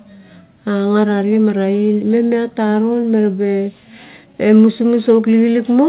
angat arixen mara oin mem iat taron meraba emusumus auk lixilik